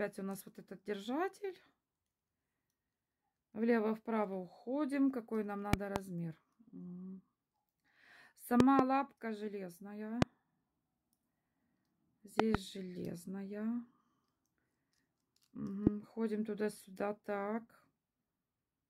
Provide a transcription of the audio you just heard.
опять у нас вот этот держатель. Влево-вправо уходим. Какой нам надо размер? Сама лапка железная. Здесь железная. Угу. Ходим туда-сюда. Так.